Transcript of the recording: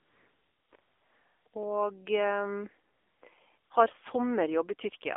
Og har sommerjobb i Tyrkia.